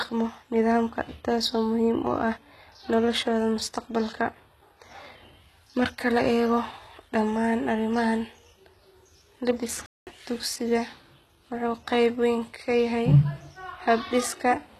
dhaqmo nidaamka taasoo muhiim u ah noloshooda mustaqbalka. Marka la eego dhammaan arrimahan labbiska dugsigu wuxuu qayb weyn ka yahay hab dhiska